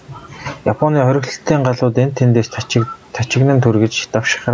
Японы хориглолтын галууд энд тэндээс тачигнан тургиж, давших